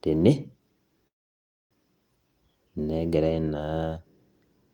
tene, negirai naa